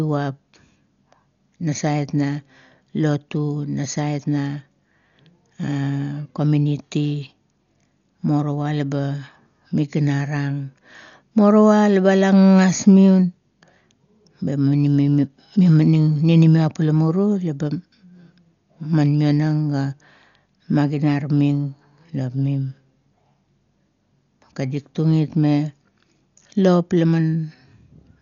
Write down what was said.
luguap, nasaet na lotu, nasaet na a komiuniti, morowa leba oginarang, morowa leba alang gagas miun. Tema maning it le mimaning ninimiap la muru. Leba mionang ga magidar ming lop mim. Man kadik tung it me, lop la man